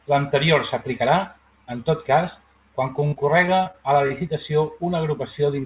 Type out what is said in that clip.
L'anterior s'aplicarà, en tot cas, quan concórrega a la licitació una agrupació